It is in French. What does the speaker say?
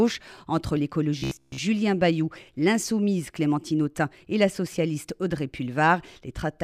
entre l'écologiste Julien Bayou, l'insoumise Clémentine Autain et la socialiste Audrey Pulvar. Les,